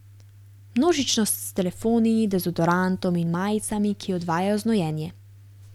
Množičnost s telefoni, dezodorantom in majicami, ki odvajajo znojenje.